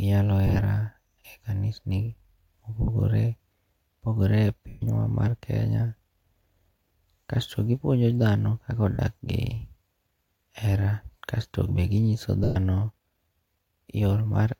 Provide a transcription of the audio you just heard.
Giyalo hera e kanisni mopogore opogore e pinywa mar Kenya. Kasto gipuonjo dhano kaka odak gi hera. Kasto be ginyiso dhano yo mar